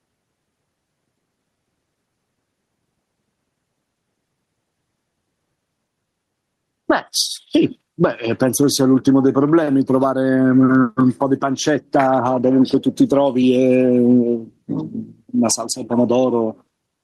Beh, sì, beh, eh, penso che sia l'ultimo dei problemi, trovare mm, un po' di pancetta dovunque tu ti trovi e mm, una salsa al pomodoro,